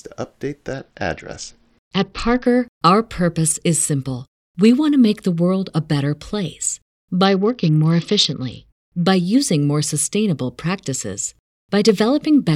to update that address. At Parker, our purpose is simple. We want to make the world a better place by working more efficiently, by using more sustainable practices, by developing better